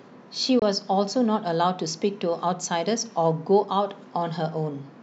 she was also not allowed to speak to outsiders or go out on her own